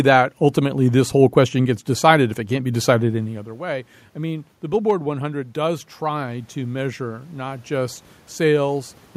that ultimately this whole question gets decided, if it can't be decided any other way, I mean, the Billboard 100 does try to measure not just sales,